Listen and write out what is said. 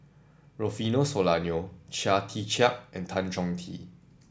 Rufino Soliano Chia Tee Chiak and Tan Chong Tee